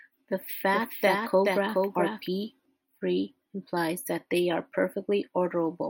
The fact that cographs are "P"-free implies that they are perfectly orderable.